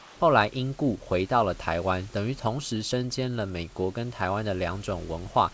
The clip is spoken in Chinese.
后来因故回到了台湾，等于同时身兼了美国跟台湾的两种文化，